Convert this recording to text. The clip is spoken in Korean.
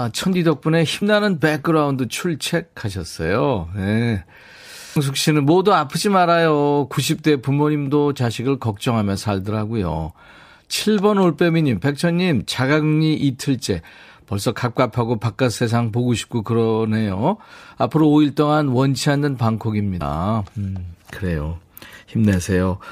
천디 덕분에 힘나는 백그라운드 출첵하셨어요. 네. 지명숙 씨는 모두 아프지 말아요. 90대 부모님도 자식을 걱정하며 살더라고요. 7번 올빼미님, 백천님, 자가격리 이틀째. 벌써 갑갑하고 바깥 세상 보고 싶고 그러네요. 앞으로 5일 동안 원치 않는 방콕입니다. 음, 그래요. 힘내세요.